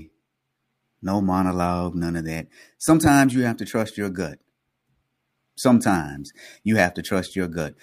No monologue, none of that. Sometimes you have to trust your gut. Sometimes you have to trust your gut.